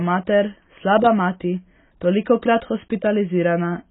mater, slaba mati, tolikokrat hospitalizirana